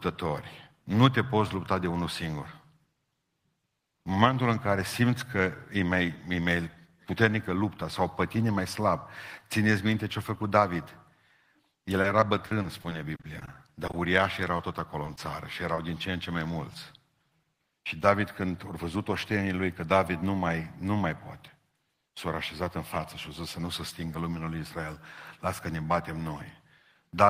luptători. Nu te poți lupta de unul singur. În momentul în care simți că e mai, e mai puternică lupta sau pe tine mai slab, țineți minte ce a făcut David. El era bătrân, spune Biblia. Dar uriașii erau tot acolo în țară și erau din ce în ce mai mulți. Și David, când au văzut oștenii lui că David nu mai, nu mai poate, s au așezat în față și a zis să nu se stingă lumina lui Israel, las că ne batem noi. David